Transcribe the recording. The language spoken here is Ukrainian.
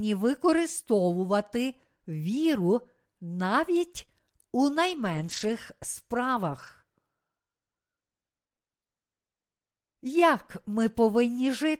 використовувати віру навіть у найменших справах. Як ми повинні жити?